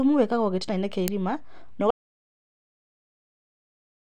Thumu ũigagwo gĩtinainĩ kĩa irima na